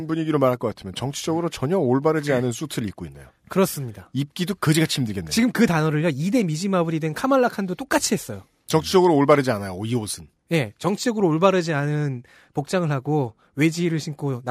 분위기로 말할 것 같으면 정치적으로 전혀 올바르지 네. 않은 수트를 입고 있네요. 그렇습니다. 입기도 거지같이 힘들겠네요. 지금 그 단어를요. 2대 미지마블이 된 카말라 칸도 똑같이 했어요. 정치적으로 올바르지 않아요. 이 옷은. 예, 네, 정치적으로 올바르지 않은 복장을 하고 외지를 신고